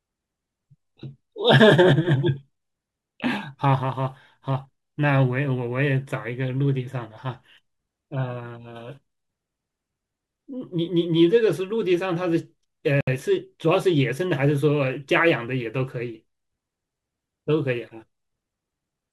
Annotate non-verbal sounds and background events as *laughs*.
*laughs* 好好好好，那我也我我也找一个陆地上的哈，呃，你你你这个是陆地上它是呃是主要是野生的还是说家养的也都可以？都可以啊。